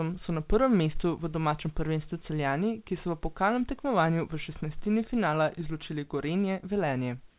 so na prvem mestu v domačem prvenstvu Celjani, ki so v pokalnem tekmovanju v šestnajstini finala izločili Gorenje Velenje.